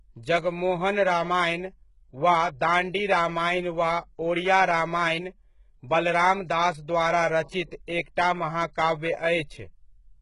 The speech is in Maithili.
जगमोहन रामायण वा दाण्डि रामायण वा ओड़िआ रामायण बलराम दास द्वारा रचित एकटा महाकाव्य अछि।